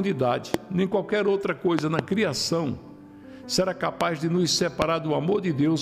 profundidade, nem qualquer outra coisa na criação será capaz de nos separar do amor de Deus